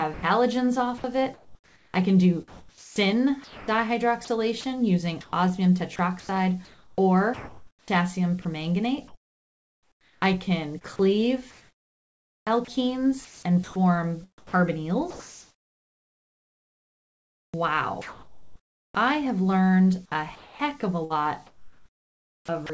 halogens off of it. I can do syn dihydroxylation using osmium tetroxide or potassium permanganate. I can cleave alkenes and form carbonyls. Wow. I have learned a heck of a lot of